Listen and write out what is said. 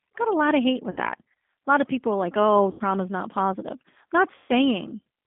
I got a lot of hate with that. A lot of people are like, oh, trauma's not positive. I'm not saying